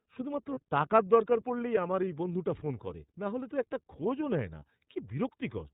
শুধুমাত্র টাকার দরকার পড়লেই আমার এই বন্ধুটা ফোন করে, নাহলে তো একটা খোঁজও নেয় না, কি বিরক্তিকর!